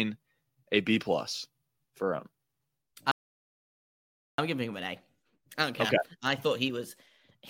a B plus for him. I'm giving him an A. I don't care. Okay. I thought he was